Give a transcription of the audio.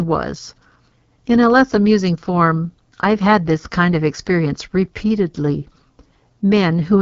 was. In a less amusing form, I've had this kind of experience repeatedly. Men who